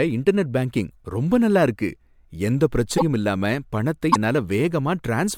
Internet banking ரொம்ப நல்லா இருக்கு. எந்த பிரச்சனையும் இல்லாம பணத்தை என்னால வேகமா ட்ரான்ஸ்ஃபர்